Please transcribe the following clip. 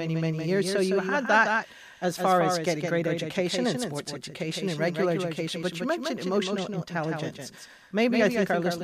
many many years so you had that as far as getting great education and sports education and regular education but you mentioned emotional intelligence maybe i think our